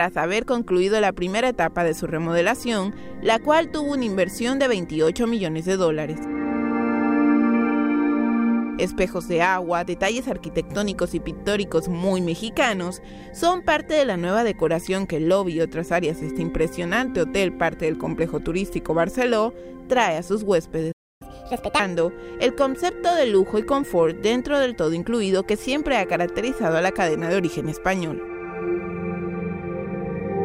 tras haber concluido la primera etapa de su remodelación, la cual tuvo una inversión de 28 millones de dólares. Espejos de agua, detalles arquitectónicos y pictóricos muy mexicanos son parte de la nueva decoración que el lobby y otras áreas de este impresionante hotel, parte del complejo turístico Barceló, trae a sus huéspedes, respetando el concepto de lujo y confort dentro del todo incluido que siempre ha caracterizado a la cadena de origen español.